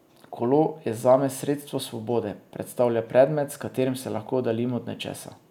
Kolo je zame sredstvo svobode, predstavlja predmet, s katerim se lahko oddaljim od nečesa.